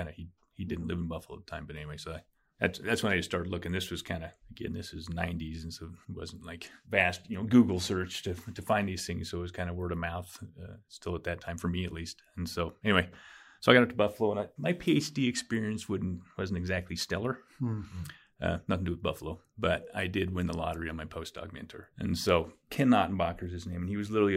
of he he didn't live in Buffalo at the time, but anyway, so I that's that's when I started looking. This was kind of again, this is '90s, and so it wasn't like vast, you know, Google search to to find these things. So it was kind of word of mouth, uh, still at that time for me at least. And so anyway, so I got up to Buffalo, and I, my PhD experience wouldn't wasn't exactly stellar. Mm-hmm. Uh, nothing to do with Buffalo, but I did win the lottery on my postdoc mentor, and so Ken Ottenbacher is his name, and he was literally